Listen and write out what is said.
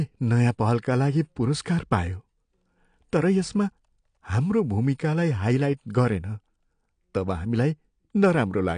नयाँ पहलका लागि पुरस्कार पायो तर यसमा हाम्रो भूमिकालाई हाइलाइट गरेन तब हामीलाई नराम्रो